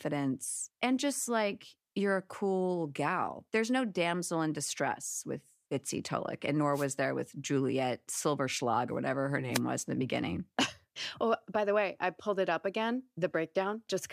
confidence, and just like you're a cool gal. There's no damsel in distress with Bitsie Tulloch, and nor was there with Juliette Silverschlag or whatever her name was in the beginning. Oh, by the way, I pulled it up again, the breakdown, just